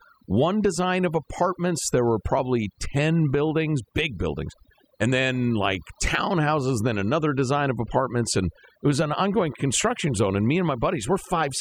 one design of apartments. There were probably ten buildings, big buildings, and then like townhouses, then another design of apartments. And it was an ongoing construction zone. And me and my buddies, we're five,